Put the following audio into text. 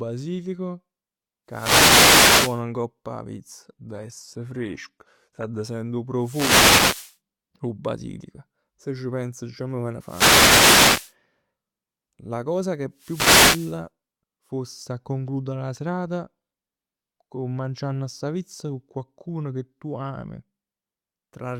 basilico, che è 'a cosa chiù bona ngopp 'a pizza. Adda essere fresca. S'adda sent 'o profumo d' 'o basilico. S' ci pens. Già m' ven fame. La cosa che è più bella foss 'a concludere 'a serata cu, mangiann sta pizza, cu coccun che tu ami. Tra